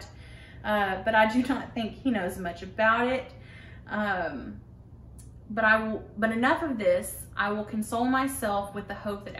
uh, but I do not think he knows much about it. Um, but I will, but enough of this, I will console myself with the hope that